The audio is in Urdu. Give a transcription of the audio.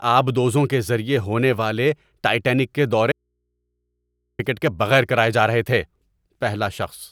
آبدوزوں کے ذریعے ہونے والے ٹائٹینک کے دورے سرٹیفکیٹ کے بغیر کرائے جا رہے تھے۔ (پہلا شخص)